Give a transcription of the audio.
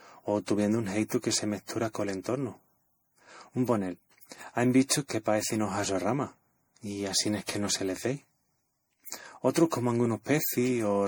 o tuviendu un jeitu que se mestura col entornu. Un ponel, ain bichus que paecin ojas o ramas, i assin es que no se les vei. Otrus, como angunus pecis o